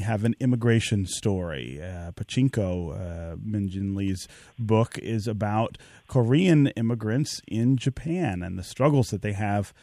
have an immigration story? Uh, Pachinko, uh, Min Jin Lee's book, is about Korean immigrants in Japan and the struggles that they have